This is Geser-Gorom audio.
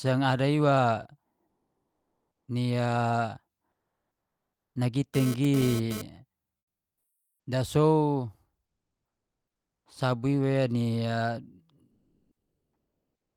yang ada iwa ni nagitenggi dasow sabur iwa ni e